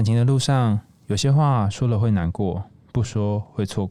情的路上，有些话说了会难过，不说会错